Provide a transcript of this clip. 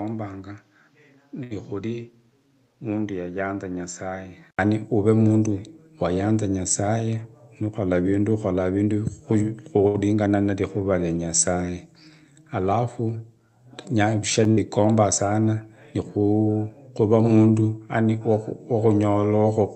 ni kuri mundu ya yana nyasaye yani ule mundu yayanza nukhola vindu unola vindu kuringana na nikura rya nyasaye. Alafu shandigombasana nikura mundu yani